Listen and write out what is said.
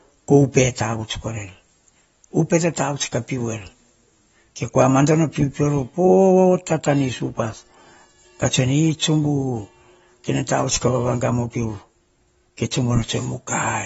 ko upe tavuts korair, upe to tavuts ka piuver ke kua mandono a piuvu peor vo pe tatanis upas ke kua tsuene tsumbu kene tavuts ka vavangam o piuvu ketsumbu tsuene mukai